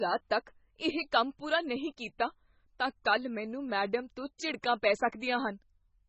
ਰਾਤ ਤੱਕ ਇਹ ਕੰਮ ਪੂਰਾ ਨਹੀਂ ਕੀਤਾ, ਤਾਂ ਕੱਲ੍ਹ ਮੈਨੂੰ ਮੈਡਮ ਤੋਂ ਝਿੜਕਾਂ ਪੈ ਸਕਦੀਆਂ ਹਨ